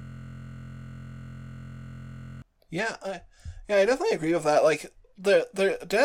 Yeah, I, yeah, I definitely agree with that. Like the the Death